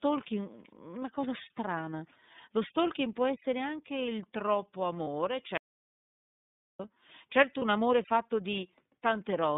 stalking, una cosa strana. Lo stalking può essere anche il troppo amore, certo certo un amore fatto di tante